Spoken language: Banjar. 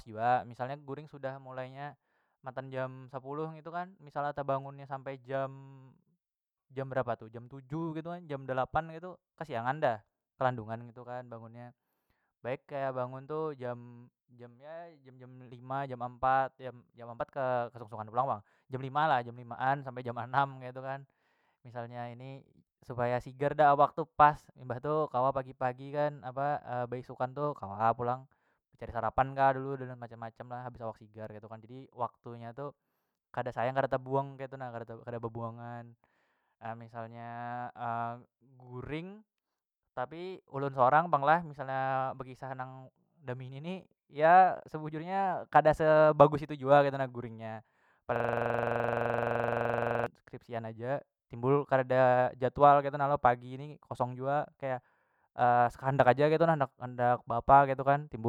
jua misalnya guring sudah mulainya matan jam sapuluh ngitu kan misalnya tabangun nya sampai jam- jam berapa tu jam tujuh ketu kan jam delapan ngitu kasiangan dah kalandungan ngitu kan bangunnya baik kaya bangun tu jam- jam ya jam- jam lima jam ampat jam- jam ampat kesungsungan tu pang jam lima lah jam limaan sampai jam anam ngetu kan misalnya ini supaya sigar dah awak tu pas imbah tu kawa pagi- pagi kan apa beisukan tu kawa pulang mancari sarapan kah dulu macam- macam lah habis awak sigar ketu kan jadi waktu nya tu kada sayang kada tabuang ketu na kada kada bebuangan misalnya guring tapi ulun sorang pang lah misalnya bekisah nang daminini ya sebujurnya kada sebagus itu jua ketu na guringnya apalagi skripsian haja timbul kadada jadwal ketu na lo pagi ni kosong jua kaya sekandak haja ketu na handak- handak beapa ketu kan timbul.